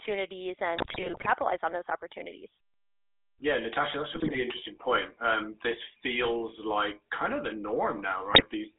opportunities and to capitalize on those opportunities. Yeah, Natasha, that's a really interesting point. Um, this feels like kind of the norm now, right? These